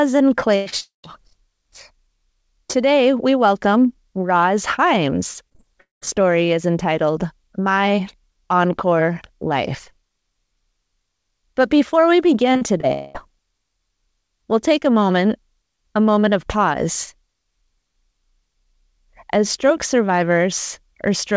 and Clay Show. Today, we welcome Roz Himes. story is entitled My Encore Life. But before we begin today, we'll take a moment, a moment of pause. As stroke survivors, or stroke